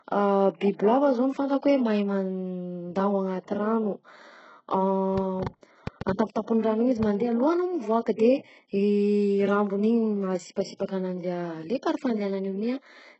bibilava zao no fantako hoe mahay man dagno anaty rano, an-tampotampon-drano igny izy mandeha lohany mivoaka de rambony igny asipasipaka ananjy le karaha fandehanany io mi a,